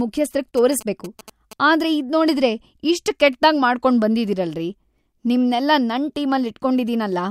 ಮುಖ್ಯಸ್ಥ್ರಿಗ್‌ ತೋರಿಸ್ಬೇಕು, ಆದ್ರೆ ಇದ್ನೋಡಿದ್ರೆ ಇಷ್ಟ್‌ ಕೆಟ್ದಾಗ್‌ ಮಾಡ್ಕೊಂಡ್‌ಬಂದಿದೀರಲ್ರೀ! ನಿಮ್ನೆಲ್ಲ ನನ್‌ ಟೀಮಲ್ಲಿಟ್ಕೊಂಡಿದೀನಲ